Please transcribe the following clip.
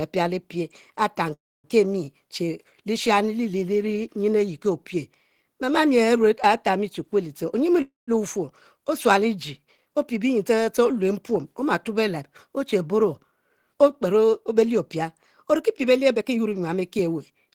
atankimi che lishani yi li li ri nyin ayi ke opie, mama ami atang mi che kue lite, onyimu le wufuor osual iji, opie binyin ste ste ste olue mpuom omatuo beleb oche buro okper belie ofia ori ki pie belie abe ki yur nyuam e'ki e'weh